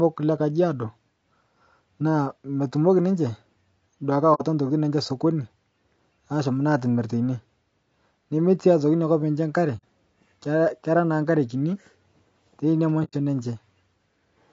lekajiado naa metumoki niche awata ntokitin enche sokoni atum atimir teine nemetii aitoki nia kop enche nkare kera naa nkare kini teinia manshon enche